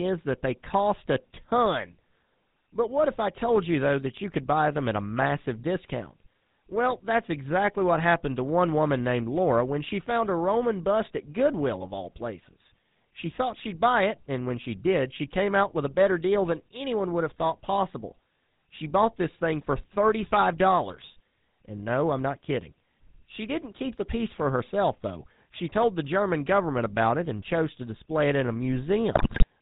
is that they cost a ton. But what if I told you, though, that you could buy them at a massive discount? Well, that's exactly what happened to one woman named Laura when she found a Roman bust at Goodwill, of all places. She thought she'd buy it, and when she did, she came out with a better deal than anyone would have thought possible. She bought this thing for $35. And no, I'm not kidding. She didn't keep the piece for herself, though. She told the German government about it and chose to display it in a museum.